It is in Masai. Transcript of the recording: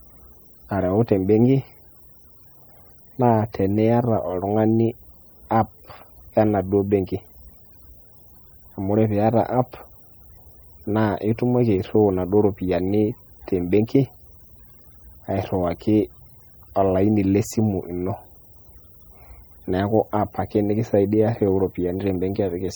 ashu te benki, naa teniyata oltungani app enaduoo benki, amu ore app pee iyata naa itumoki airiu inaduoo ropiyiani, te benki arewaki olaini le simu ino .neeku app ake nikisaidia tereu iropiyiani te benki apik